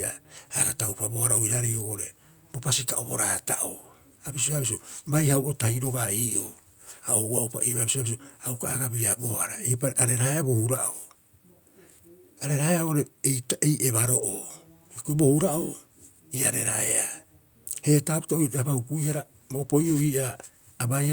ii'aa a aga taupabohara oiraarei oo'ore bo pasika'o bo raata'oo. A bisioea bisio, bai hau'o tahi roga'a ii'oo a ouaupa, eipare a bisioe bisio ia uka aga biabohara, eipaareha areraeaa bo hura'oo. Areraeaa oo'ore ei ta, ei ebaro'oo. Hioko'i bo hura'oo iareraeaa, heetapita oiraba hukuihara bo opoi'oo ii'aa abaiia